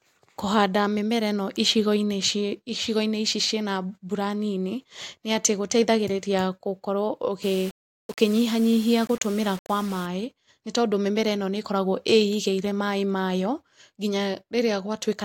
Kũhanda mĩmera ĩno icigo-inĩ ici ciĩna mbura nini, nĩ atĩ gũteithagĩrĩria gũkorwo ũkĩnyihanyihia gũtũmĩra kwa maaĩ, nĩ tondũ mĩmera ĩno nĩ ĩkoragwo ĩigĩire maaĩ mayo, nginya rĩrĩa gwatuĩka